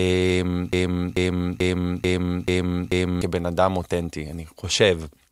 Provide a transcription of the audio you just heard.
אמ, כבן אדם אותנטי, אני חושב.